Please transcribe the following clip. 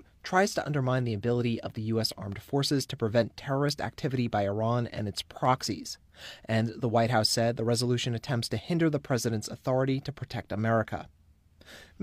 tries to undermine the ability of the U.S. armed forces to prevent terrorist activity by Iran and its proxies. And the White House said the resolution attempts to hinder the president's authority to protect America.